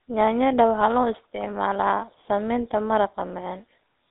Yaanyada waxaa loo isticmaalaa sameynta maraq macaan.